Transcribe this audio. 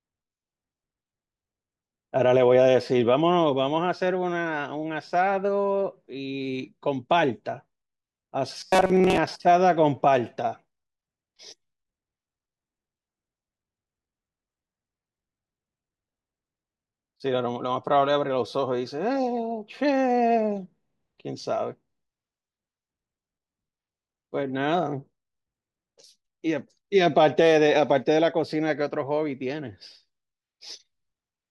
Ahora le voy a decir, vamos, vamos a hacer una, un asado y con palta. Haz carne asada con palta. Sí, lo, lo más probable abre los ojos y dice, "Eh, che". ¿Quién sabe? Pues nada. Y, a- y aparte de, aparte de la cocina, ¿qué otro hobby tienes?